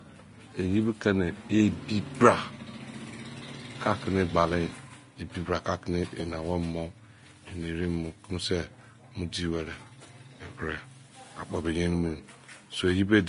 iye bo kene ebi bra ka keme gbale me ne ebi bra ka ene owomo, ene ere mo, keme se mo dí were akpo me yerin so ye bo